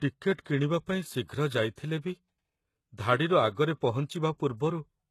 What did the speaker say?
ticket କିଣିବା ପାଇଁ ଶୀଘ୍ର ଯାଇଥିଲେ ବି ଧାଡ଼ିର ଆଗରେ ପହଞ୍ଚିବା ପୂର୍ବରୁ